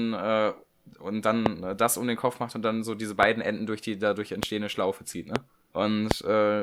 äh, und dann äh, das um den Kopf macht und dann so diese beiden Enden durch die dadurch entstehende Schlaufe zieht, ne? Und äh,